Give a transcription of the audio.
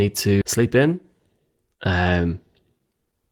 need to sleep in, um,